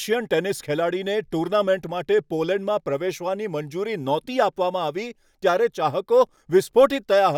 Russian tennis ખેલાડીને tournament માટે પોલેન્ડમાં પ્રવેશવાની મંજૂરી નહોતી આપવામાં આવી ત્યારે ચાહકો વિસ્ફોટીટ થયા